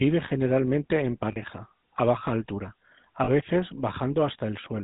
Vive generalmente en pareja, a baja altura, a veces bajando hasta el suelo.